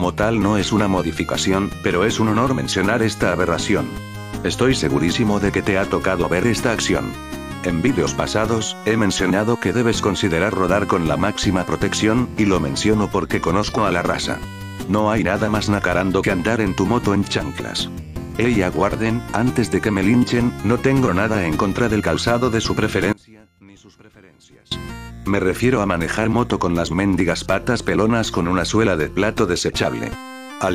como tal no es una modificación, pero es un honor mencionar esta aberración. Estoy segurísimo de que te ha tocado ver esta acción. En vídeos pasados, he mencionado que debes considerar rodar con la máxima protección, y lo menciono porque conozco a la raza. No hay nada más nacarando que andar en tu moto en chanclas. Ey aguarden, antes de que me linchen, no tengo nada en contra del calzado de su preferencia, Me refiero a manejar moto con las mendigas patas pelonas con una suela de plato desechable. Al